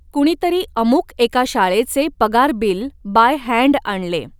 कुणीतरी अमुक एका शाळेचे पगार बिल बाय हॅण्ड आणले.